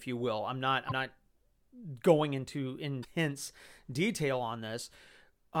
you will. I'm not not going into intense detail on this.